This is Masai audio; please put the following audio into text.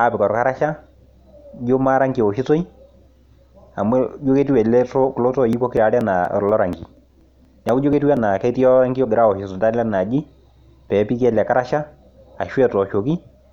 apik orkarasha ijo maatangibeoshitoi ijo ketiu anaa ketii orangi ogirai aosh sundaa enaaji pepiki elekarasaha ashu etooshoki